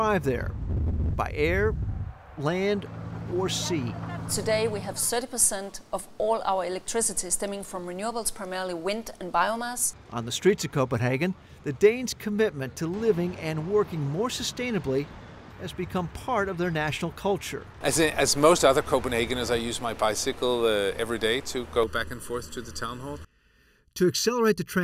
arrive there by air, land, or sea. Today we have 30% of all our electricity stemming from renewables, primarily wind and biomass. On the streets of Copenhagen, the Danes' commitment to living and working more sustainably has become part of their national culture. As, in, as most other Copenhageners, I use my bicycle uh, every day to go back and forth to the town hall. To accelerate the